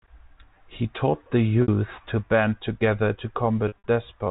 He taught the youth to band together to combat despots